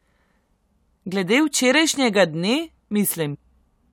Glede včerajšnjega dne, mislim!